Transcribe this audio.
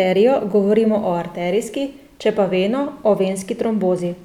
arterijo, govorimo o arterijski, če pa veno, o venski trombozi.